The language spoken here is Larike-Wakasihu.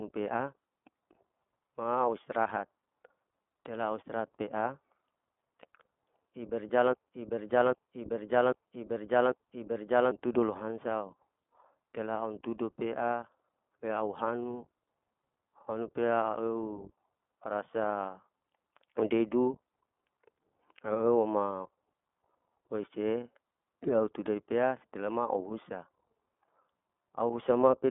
pea ma au istrahat setelah au istrahat pea i'berjalan antudu lohansa'o setelah antudu pea, pea au hanu, hanu pea au rasa dedu au ma wc ya au tudei pea setelah ma au husa, au hausa ma